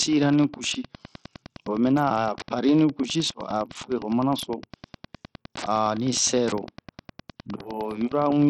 siriya ni kushi oyi miniyan a pari ni kushi si a fuwe wo mana so ani sɛro lo yura